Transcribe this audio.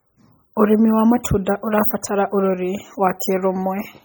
Ũrĩmĩ wa matũnda ũrabatara ũrorĩ wa kĩrũmwe